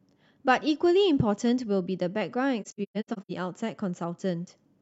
but equally important will be the background experience of the outside consultant